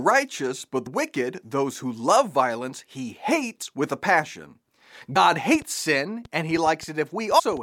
righteous, but wicked, those who love violence, he hates with a passion. God hates sin, and he likes it if we also